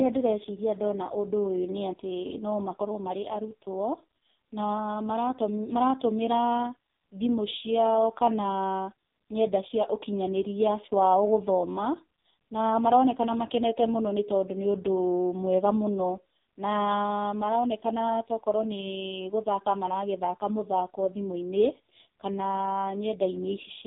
ndĩreciria ndona ũndũ ũyũ nĩ atĩ, no makorwo marĩ arutwo, na maratũ maratũmĩra thimũ ciao kana nenda cia ũkinyanĩria wao gũthoma, na maronekana makenete mũno nĩ tondũ nĩ ũndũ mwega mũno, na maronekana tokorwo nĩ gũthaka maragĩthaka mũthako thimũ-inĩ, kana nenda-inĩ ici